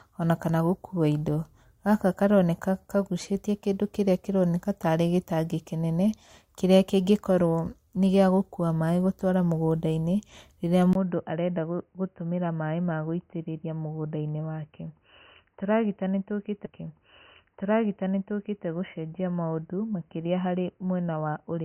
ona kana gũkuua indo. Gaka karoneka kagucĩtie kĩndũ kĩrĩa kĩroneka tarĩ gĩtangi kĩnene, kĩrĩa kĩngĩkorwo nĩ gĩa gũkuua maĩ gũtwara mũgũnda-inĩ, rĩrĩa mũndũ arenda gũtũmĩra maĩ ma gũitĩrĩria mũgũnda-inĩ wake. Tũragita nĩ tũkĩte gũcenjia maũndũ, makĩria harĩ mwena wa